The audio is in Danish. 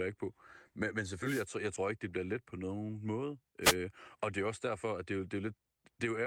jeg ikke på. Men, men selvfølgelig, jeg, tror, jeg tror ikke, det bliver let på nogen måde. Øh, og det er også derfor, at det er, jo, det er lidt det er jo